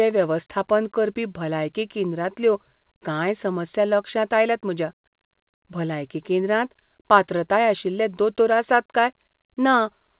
वेवस्थापन करपी भलायकी केंद्रांतल्यो कांय समस्या लक्षांत आयल्यात म्हज्या. भलायकी केंद्रांत पात्रताय आशिल्ले दोतोर आसात काय ना